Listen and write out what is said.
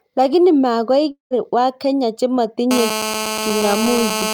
Lakini magoiker wakenya chemotinye king'amuzi